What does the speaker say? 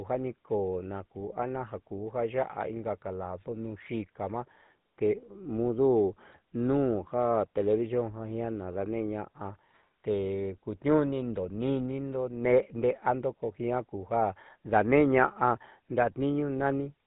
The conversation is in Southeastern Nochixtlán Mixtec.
nakujanikoó naajku jaya'a inga lado nuuxiika nuaá te mudu nuun televisión jiaa daaneeñaá te kutniunindo nirniindo nde'eando kojvaa dadneeña'o ndaatniiñu nani